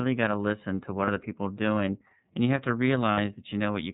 got to listen to what other people are doing, and you have to realize that you know what you